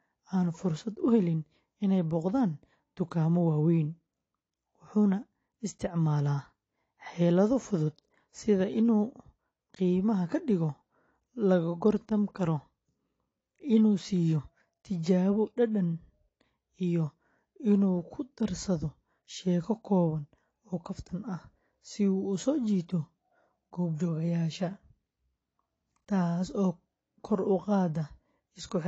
aan fursad u helin inay booqdaan dukaamo waaweyn, wuxuuna isticmaalaa xeelado fudud sida inuu qiimaha ka dhigo la gorgortan karo, inuu siiyo tijaabo dhadhan, iyo inuu ku darsado sheeko kooban oo kaftan ah si uu u soo jiito goobjoogayaasha, taas oo kor u qaadda isku xirnaanta bulsho.